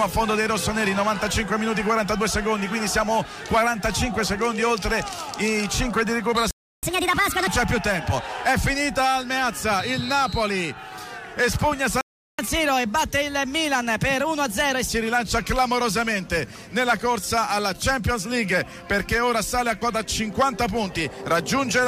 affondo dei rossoneri 95 minuti 42 secondi quindi siamo 45 secondi oltre i 5 di recupero assegnati da Pasqua non c'è più tempo è finita Almeazza il Napoli espugna San Siro e batte il Milan per 1-0 e si rilancia clamorosamente nella corsa alla Champions League perché ora sale a quota 50 punti, raggiunge la